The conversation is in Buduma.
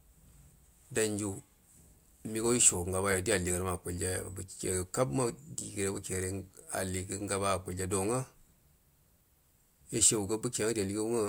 danju unigau yusho nga bayo di alli ganma akulya yaba bike kabma di gəre alligu ngabama akulya do nga yashag nga bike adai aligagu nga